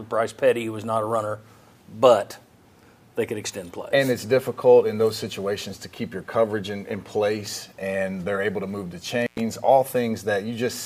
with Bryce Petty, who was not a runner, but they could extend plays. And it's difficult in those situations to keep your coverage in, in place, and they're able to move the chains, all things that you just